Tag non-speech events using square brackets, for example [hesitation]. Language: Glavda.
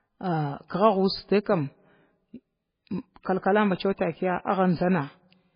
[hesitation] kighaa abusa kalkaln batakiya agga zanna